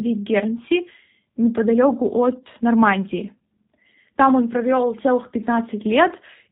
Гернси неподалеку от Нормандии. Там он провел целых 15 лет